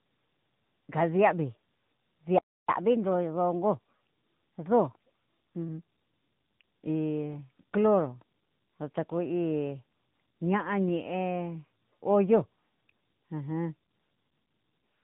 Kadiavi diavi entoyo donko doò jun y cloro datokoy iña'a ñe'e oyo.